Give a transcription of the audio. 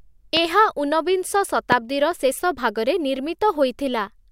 ଏହା ଊନବିଂଶ ଶତାବ୍ଦୀର ଶେଷଭାଗରେ ନିର୍ମିତ ହୋଇଥିଲା ।